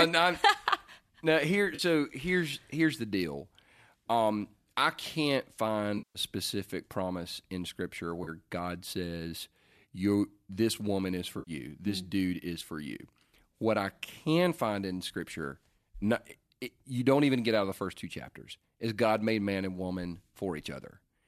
no. no. Here, so here's here's the deal. Um, I can't find specific promise in Scripture where God says, "You, this woman is for you. This mm. dude is for you." What I can find in Scripture, not, it, you don't even get out of the first two chapters, is God made man and woman for each other.